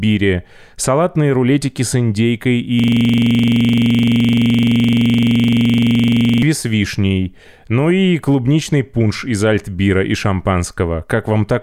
альтбире, салатные рулетики с индейкой и пиве с вишней, ну и клубничный пунш из альтбира и шампанского. Как вам